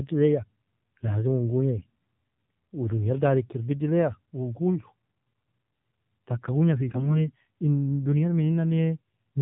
irbidilya lazin uon gugnie, uu dunyal darik irbidelya uu gugnlu, taka gugnafikan goni, in dunyal mnin nane